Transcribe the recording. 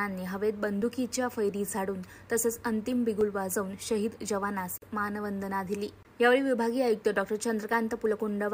जवानांनी हवेत बंदुकीच्या फैरी झाडून तसंच अंतिम बिगुल वाजवून शहीद जवानास मानवंदना दिली यावेळी विभागीय आयुक्त डॉक्टर चंद्रकांत पुलकुंडवार